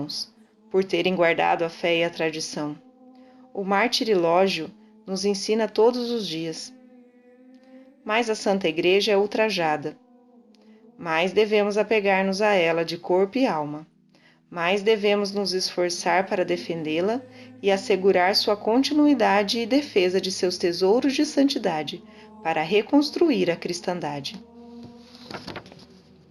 irmãos, por terem guardado a fé e a tradição. O martirilógio nos ensina todos os dias. Mas a Santa Igreja é ultrajada. Mas devemos apegar-nos a ela de corpo e alma mas devemos nos esforçar para defendê-la e assegurar sua continuidade e defesa de seus tesouros de santidade para reconstruir a cristandade.